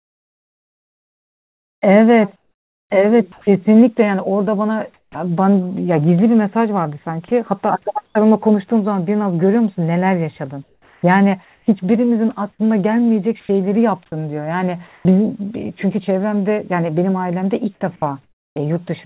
Evet Evet kesinlikle yani orada bana ya ben ya gizli bir mesaj vardı sanki. Hatta arkadaşlarımla konuştuğum zaman bir naz görüyor musun neler yaşadın? Yani hiçbirimizin aklına gelmeyecek şeyleri yaptın diyor. Yani bizim çünkü çevremde yani benim ailemde ilk defa e, yurt